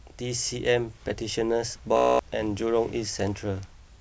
T C M Practitioners Board and Jurong East Central